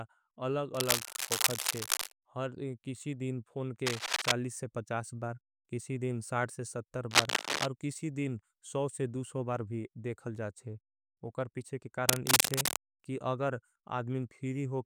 अलग अलग हो खच्चे किसी दिन फोन के बार। किसी दिन बार और किसी दिन बार भी देखल जाच्चे उकर पिछे के। कारण इचे कि अगर आद्मिन फीरी होके